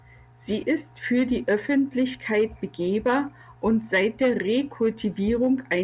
Sie ist für die Öffentlichkeit begehbar und seit der Rekultivierung ein